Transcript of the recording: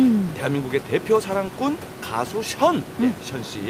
음. 대한민국의 대표 사랑꾼 가수 션. 음. 네, 션 씨.